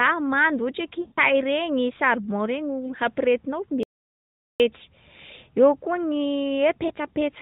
raha mando ohatry hoe kitay regny, charbon regny no hampirehetinao, mety hirehitsy. Eo koa ny he petsapetsa